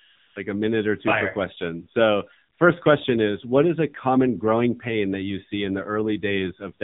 like a minute or two Fire. per question. So, first question is What is a common growing pain that you see in the early days of